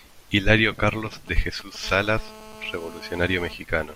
Hilario Carlos de Jesús Salas -Revolucionario mexicano-.